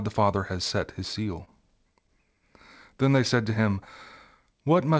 the Father has set his seal. Then they said to him, What must